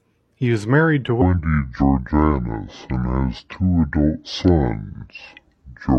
He is married to Wendy Georganas, and has two adult sons;